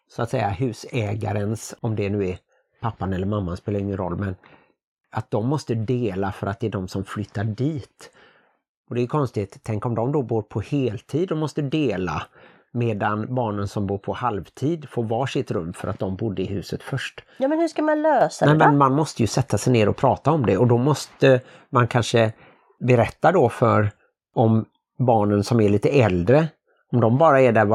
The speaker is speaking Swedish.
så att säga husägarens, om det nu är pappan eller mamman spelar ingen roll, men att de måste dela för att det är de som flyttar dit. Och det är konstigt, tänk om de då bor på heltid och måste dela medan barnen som bor på halvtid får varsitt rum för att de bodde i huset först. Ja men hur ska man lösa Nej, det? Men man måste ju sätta sig ner och prata om det och då måste man kanske berätta då för om barnen som är lite äldre, om de bara är där